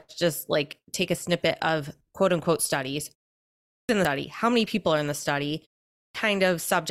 just like take a snippet of quote unquote studies, in the study, how many people are in the study, kind of subjects